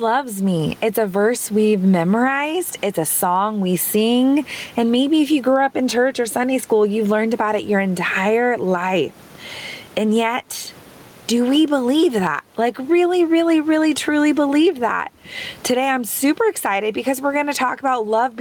loves me. It's a verse we've memorized, it's a song we sing, and maybe if you grew up in church or Sunday school, you've learned about it your entire life. And yet, do we believe that? Like, really, really, really, truly believe that? Today, I'm super excited because we're going to talk about love